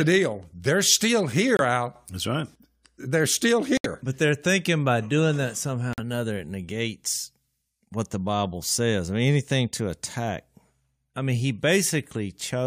the deal: they're still here, Al. That's right. They're still here. But they're thinking by doing that somehow another, it negates what the Bible says. I mean, anything to attack. I mean, he basically